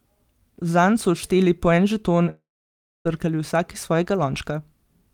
Zanj so odšteli po en žeton srkali vsak iz svojega lončka.